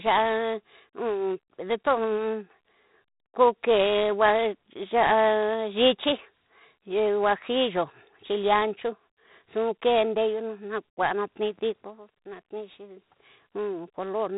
ya'a koke ya'a yityi guajilyo, chile ancho, nxu ke ndeyu un na ku'a na tni diko, na tnixi color